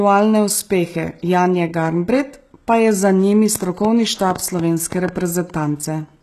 uspehe Janje Garnbret, pa je za njimi strokovni štab slovenske reprezentance.